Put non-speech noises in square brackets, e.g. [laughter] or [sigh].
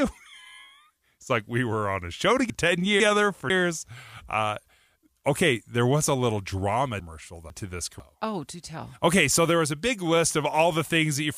[laughs] it's like we were on a show together for ten years. Uh, okay, there was a little drama to this commercial though. Oh, to tell. Okay, so there was a big list of all the things that you